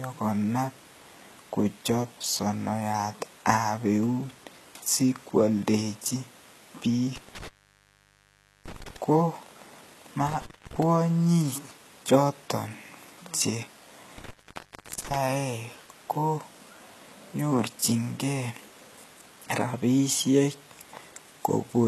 konyokonab kochob sonoyatab euut, sikwoldechi biik ko kwonyik choton che masaek ko nyorchinge rabishek kobun